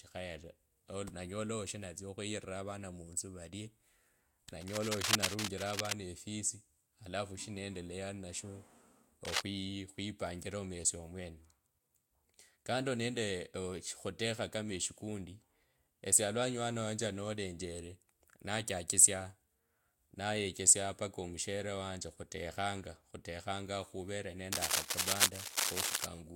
shikhaya ta. Nanyolowo shinatsya okhuyiriva avana munzu value nanyolowo shinatsya okhuyiriva avana munzu valie nanyolowo shinavunjira omwana efisi alafu shinendeleya ninesho okhwioanjilomo esie omwene kando nende okhutekha kama eshikundi esie alwanyi wannje nolenjele nachakusya nayechesia paka omushele wanje khutekhanga khutekhanga khuvele nende akhakinanda kho ofukundumu.